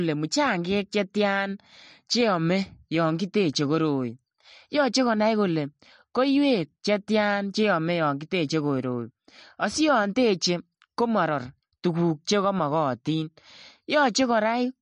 kole muchangek chetian che yome yon kiteche koroi. Yoche kole koiwek chetian che yome yon kiteche koroi. Asiyon teche komoror tuguk che komogotin. Yoche kora